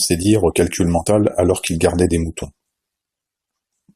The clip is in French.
ses dires au calcul mental alors qu'il gardait des moutons.